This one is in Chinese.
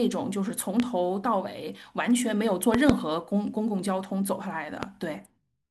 种就是从头到尾完全没有坐任何公公共交通走下来的，对，